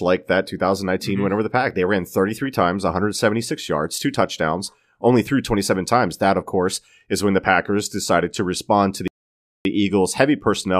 like that 2019 mm-hmm. win over the Pack. They ran 33 times, 176 yards, two touchdowns, only threw 27 times. That, of course, is when the Packers decided to respond to the Eagles' heavy personnel